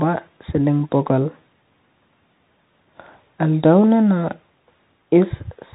siling pokol aldauneno anyun